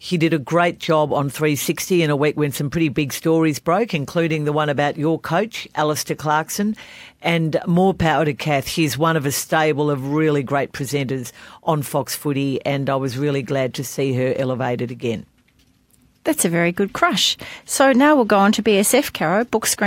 She did a great job on 360 in a week when some pretty big stories broke, including the one about your coach, Alistair Clarkson. And more power to Kath. She's one of a stable of really great presenters on Fox Footy, and I was really glad to see her elevated again. That's a very good crush. So now we'll go on to BSF, Caro, book screen